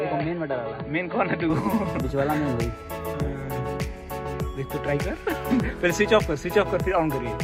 है मेन में डाला है मेन कौन है तू बीच वाला मेन भाई हाँ। देख तो ट्राई कर फिर स्विच ऑफ कर स्विच ऑफ कर फिर ऑन करिए